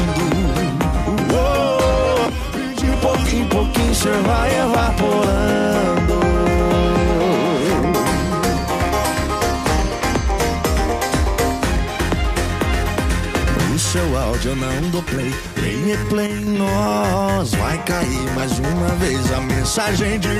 seu áudio eu não dou play. Play replay é em nós. Vai cair mais uma vez a mensagem de